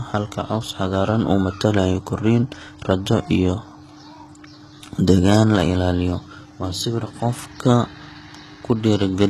halka cawska cagaaran uu matalayo korriin, rajjo, iyo degaan la ilaaliyo. Waa sawir qofka ku dhiirrigelinaya